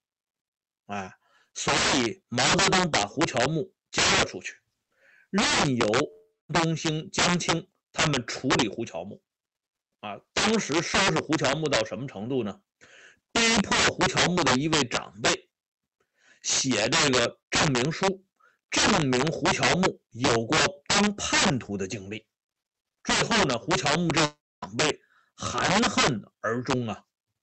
哎，所以毛泽东把胡乔木交了出去，任由东兴、江青他们处理胡乔木。啊，当时收拾胡乔木到什么程度呢？逼迫胡乔木的一位长辈写这个证明书，证明胡乔木有过当叛徒的经历。最后呢，胡乔木这长辈含恨而终啊，